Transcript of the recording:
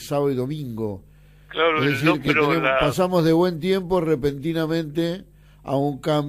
sábado y domingo. Claro, es decir, que pasamos de buen tiempo repentinamente a un